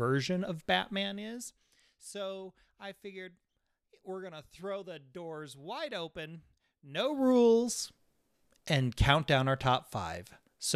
version of Batman is. So I figured we're going to throw the doors wide open no rules, and count down our top five. So,